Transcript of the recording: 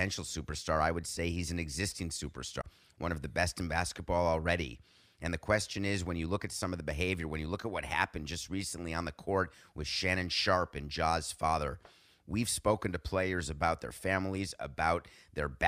superstar. I would say he's an existing superstar, one of the best in basketball already. And the question is when you look at some of the behavior, when you look at what happened just recently on the court with Shannon Sharpe and Ja's father, we've spoken to players about their families, about their